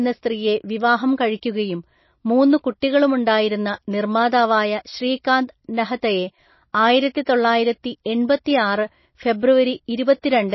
എന്ന സ്ത്രീയെ വിവാഹം കഴിക്കുകയും മൂന്ന് കുട്ടികളുമുണ്ടായിരുന്ന നിർമ്മാതാവായ ശ്രീകാന്ത് നഹതയെ ആയിരത്തിതൊള്ളായിരത്തിഎണ്‍പത്തിയാറ് ഫെബ്രുവരി ഇരുപത്തിരണ്ടിനു